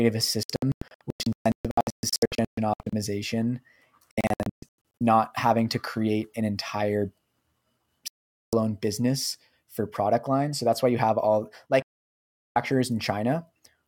a system which incentivizes search engine optimization and not having to create an entire standalone business for product lines. So that's why you have all like manufacturers in China